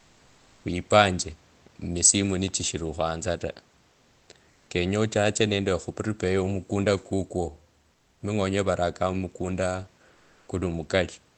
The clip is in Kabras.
wipanje emisimu nichishili okhwanza ta. Kenye ochache nende okhu prepare omukunda kukwo, minyonye varakanga mumukunda kuli omukali,